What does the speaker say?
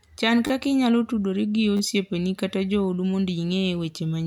Chan kaka inyalo tudori gi osiepeni kata joodu mondo ing'e weche